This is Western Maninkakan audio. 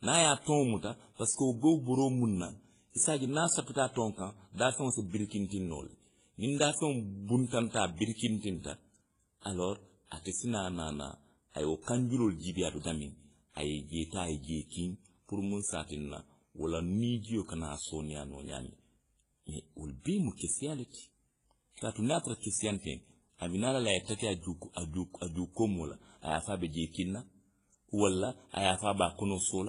Niŋ a ye a toŋ muta. parisiko wo be wo boroo miŋ na. i se a je niŋ a sappita a toŋo kaŋ, daafeŋo se birikintiŋ noo le. Niŋ daafeŋo buŋ, buntanta a birikintinta, aloori ate si naa naanaa a ye wo kaŋ juloolu jiibee a be ňaamiŋ. a ye, a ye jee taa, a ye jee kiŋ puru miŋ se a tinna wo la niijio kana sooneyaa noo ňaamiŋ. Mee wolu bee mu keseyaa le ti. kaatu niŋ a ye a tara keseyaa nteŋ, a bi naa la le a ye takki a juu, a juu koomoo la, a ye a fo a be jee kiŋ na. Walla a ye a fo a be a kono soo